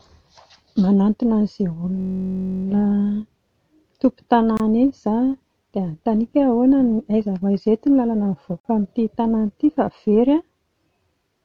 Manatona an'izay olona tompon-tanàna eny izaho aloha dia anontaniako hoe ahoana aiza ho aiza eto ny lalana mivoaka amin'ity tanàna ity fa very aho,